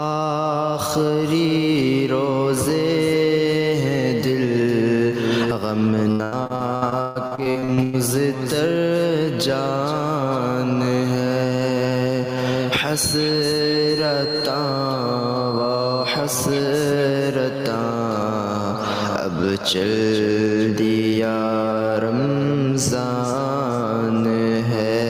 آخری روزے دل غم کے مزتر جان ہے حسرتا و حسرتاں اب چل دیا رمضان